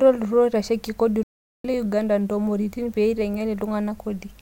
oltururr oitasheki kodi le Uganda ntumoritin pee eiteng'en iltung'ana kodi